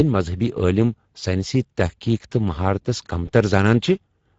کٔنۍ مزہبی عٲلِم سائنسی تحقیق تہٕ مہارتس كمتر زانان چھِ